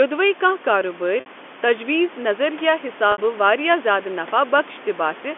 یو٘دوے کانٛہہ کارٕبٲرِ تجویٖز نظرِیہ حِسابہٕ واریاہ زیادٕ نفع بخش تہِ باسہِ،